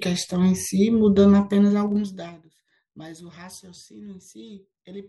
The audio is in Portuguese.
questão em si, mudando apenas alguns dados, mas o raciocínio em si, ele